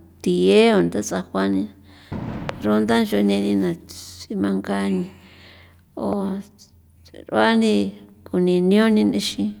yeo ndatsa jua ni runda ncho neni na tsimanga ni o rua ni koni nioni nixin